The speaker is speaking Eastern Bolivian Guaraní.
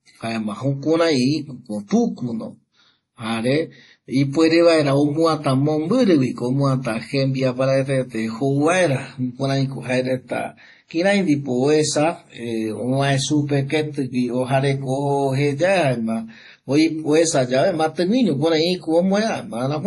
jaema jukurai ikuko pukuno jare ipuere vaera omuata mombƚrƚ guiko omuata jembia paraetete jouvaera jukuraiko jaereta kirai ndipo oesa ovae supe ketƚgui ojareko ojo oiko jeyae jaema oesayae matƚguiño kurai ikü omoe jaema aramuete